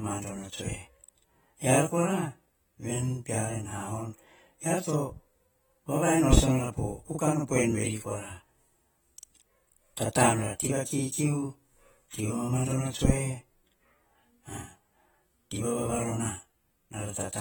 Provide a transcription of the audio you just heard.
mamadono tsue eara kora veni peara en hahon eara to vavaen vosonora po kukano poen veri kora. Tata nora tivakikiu, tiva mamandono tsue, ah tiva vavarona naratatanora